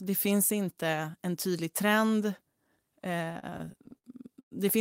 det finns inte en tydlig trend. Eh, det finns